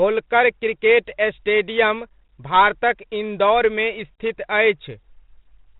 Holkar cricket stadium भारतक इन्दौरमे स्थित अछि।